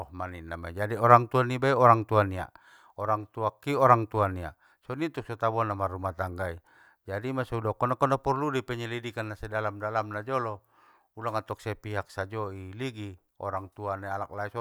ninna, jadi orang tua nibai orang tua nia, orang tua ki orang tua nia, soni tong so tabona namarrumah tangga i, jadi ima so udokon anggo naporlu dei penyelidikan nasa dalam dalamna jolo, ulang attong sepihak sajo iligi, orang tua ni alaklai songon